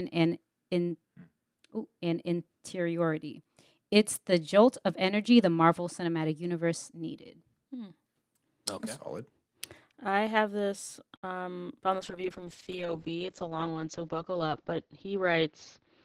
and in in mm. and interiority. It's the jolt of energy the Marvel Cinematic Universe needed. Hmm. Okay. Solid. I have this um, found this review from Theo B. It's a long one, so buckle up. But he writes,